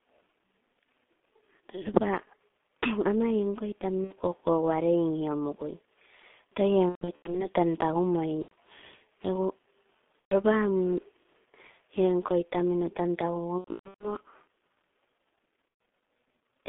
ropa ankoo itamino kokogualei lolomugui toi enko itamino tagumoim. Egu ropa mm enkoo etamino tan tagumoro